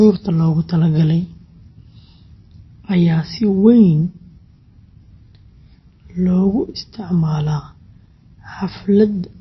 carruurta loogu talagalay, ayaa si weyn loogu isticmaalaa